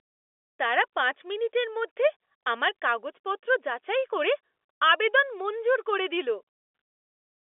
তারা পাঁচ মিনিটের মধ্যে আমার কাগজপত্র যাচাই করে আবেদন মঞ্জুর করে দিলো।